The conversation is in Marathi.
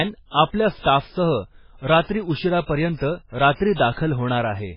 आपल्या स्टाफसह रात्री उशिरापर्यंत रात्री दाखल होणार आहे.